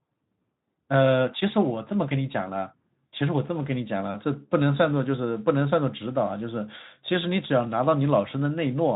呃，其实我这么跟你讲了，其实我这么跟你讲了，这不能算作就是不能算作指导啊，就是其实你只要拿到你老师的内诺。